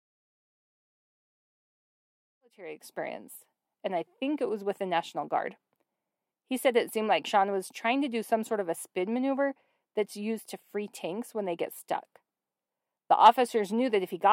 One of the responding officers had some military experience, and I think it was with the National Guard. He said it seemed like Sean was trying to do some sort of a spin maneuver that's used to free tanks when they get stuck. The officers knew that if he got